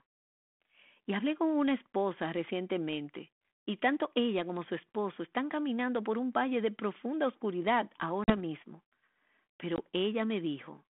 Y hablé con una esposa recientemente, y tanto ella como su esposo están caminando por un valle de profunda oscuridad ahora mismo. Pero ella me dijo,